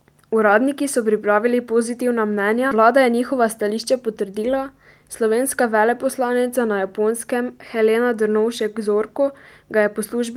Uradniki so pripravili pozitivna mnenja, vlada je njihova stališča potrdila, slovenska veleposlanica na Japonskem Helena Drnovšek Zorko ga je po službeni